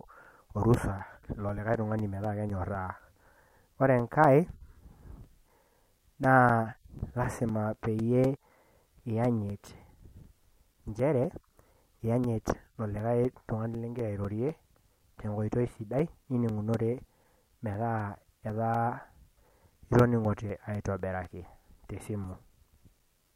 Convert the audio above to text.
orusa ilo likai tung'ani metaa kenyoraa. Ore enkai naa lsima peyie iyanyit nchere, iyanyit ilo likai tung'ani ling'ira airorie tenkoitoi sidai nining'unore metaa etaa itoning'ote aitobiraki te esimu.